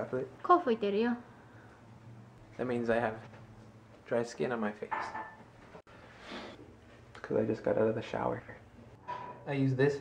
chocolate. That means I have dry skin on my face. Because I just got out of the shower. I use this